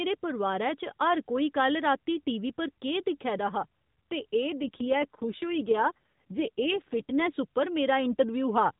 मेरे परोआरै च हर कोई कल्ल राती टीवी पर केह् दिक्खै दा हा ते एह् दिक्खियै खुशी होई गेआ जे एह् फिटनैस्स उप्पर मेरा इंटरव्यू हा!